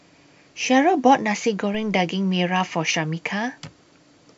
Sherryl bought Nasi Goreng Daging Merah For Shameka